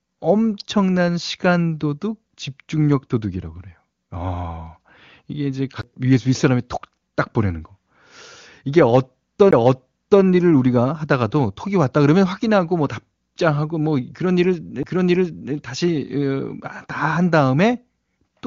엄청난 시간 도둑, 집중력 도둑이라고 그래요. 어. 이게 이제 가끔가다 위에서 윗사람이 톡 딱 보내는 거. 이게 어떤 일을 우리가 하다가도 톡이 왔다 그러면 확인하고 뭐답 입장하고 뭐 그런 일을 다시 어, 아, 다한 다음에